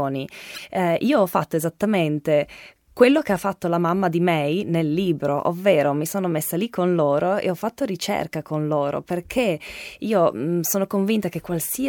Eh, io ho fatto esattamente quello che ha fatto la mamma di May nel libro, ovvero mi sono messa lì con loro e ho fatto ricerca con loro perché io mh, mm, sono convinta che qualsiasi